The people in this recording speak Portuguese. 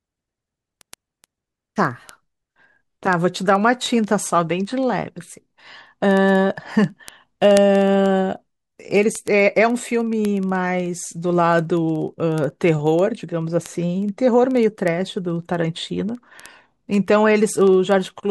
Tá, tá, vou te dar uma tinta só, bem de leve, assim. Ah, eles, é, é um filme mais do lado ah, terror, digamos assim, terror meio trash do Tarantino. Então eles, o George Clooney